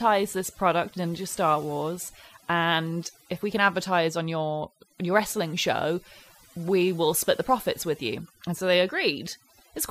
advertise this product, Ninja Star Wars, and if we can advertise on your your wrestling show." We will split the profits with you. And so they agreed. It's